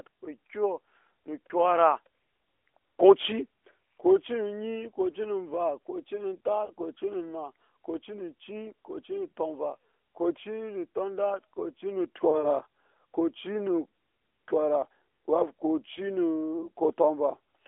ko kyɔ nu kyora, kop oci, kop oci nu onyi, kop oci nu nva kop oci nu tat kop oci nu nna kop oci nu oci ko oci nu tomva kop oci mu tondat kop oci nu kyora kop oci nu kyɔra we have kop oci no kop tomva